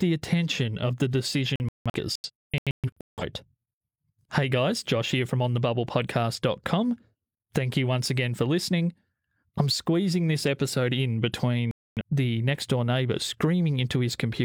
the attention of the decision makers. End quote. Hey guys, Josh here from OnTheBubblePodcast.com. Thank you once again for listening. I'm squeezing this episode in between the next door neighbour screaming into his computer